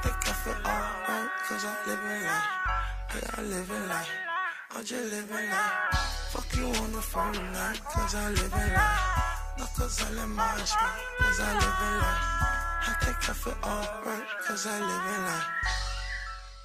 think I feel alright. Cause I live in life. Yeah, I live in life. I just live in life. Fuck you on a foreign night. Cause I live in life. Knuckles all in my spring. Cause I live in life. I think I feel alright. Cause I live in life.